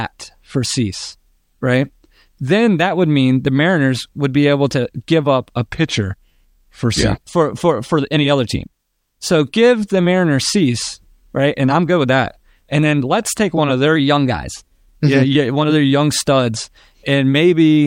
bat for cease, right? Then that would mean the Mariners would be able to give up a pitcher for yeah. for for for any other team. So give the Mariners cease right? And I'm good with that. And then let's take one of their young guys, mm-hmm. yeah, yeah, one of their young studs, and maybe